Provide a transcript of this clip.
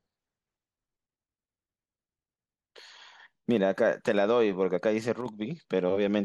Mira, acá te la doy porque acá dice rugby, pero obviamente